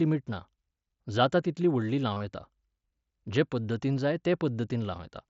Limit ना. जाता तितली व्हडलीं लावं येता. जे पद्दतीन जाय ते पद्दतीन लावं येता.